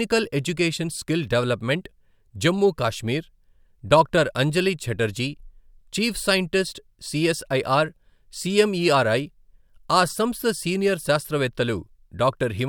technical education skill development, Jammu Kashmir, doctor Anjali Chatterjee, chief scientist, CSIR CMERI, ఆ సంస్థ senior శాస్త్రవేత్తలు doctor